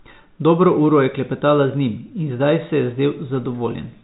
Dobro uro je klepetala z njim in zdaj se je zdel zadovoljen.